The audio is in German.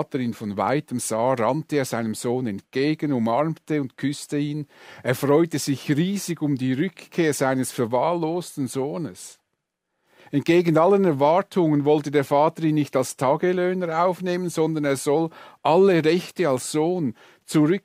ihn von weitem sah, rannte er seinem Sohn entgegen, umarmte und küsste ihn. Er freute sich riesig um die Rückkehr seines verwahrlosten Sohnes. Entgegen allen Erwartungen wollte der Vater ihn nicht als Tagelöhner aufnehmen, sondern er soll alle Rechte als Sohn